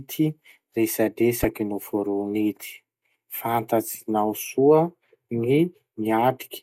ity resadresaky noforogny ity: fantatsinao soa ny niatriky